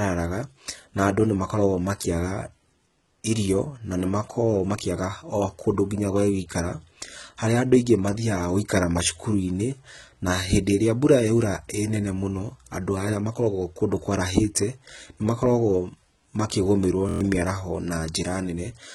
nĩthararaga na andũ nĩmakoragwo makĩaga irio na nĩmakoragwo makĩaga o kũndũ kinya gwa gũikara, harĩa andũ aingĩ mathiaga gũikara macukuru-inĩ na hĩndĩ ĩrĩa mbura yaura ĩ nene mũno, andũ aya makoragwo kũndũ kwarahĩte nĩmakoragwo makĩgũmĩrwo nĩ mĩaraho na njĩra nene